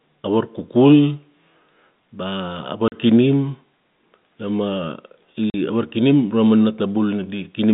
varkukul, bea a varkinim, ra mana, varkinim, ra mana natnabul nina di kinim